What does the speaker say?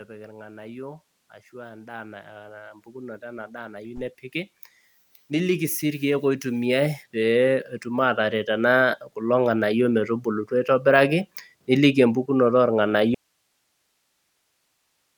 epik irng'anayio ashuu ena daaa nayieu nepik niliki sii irkiek oitumiyai pee etum aatare kulo ng'anayio metubulutu aitobiraki niliki empukunoto orng'anayio